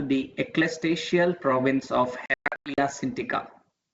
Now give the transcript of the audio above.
the ecclesiastical province of Heraclea Sintica.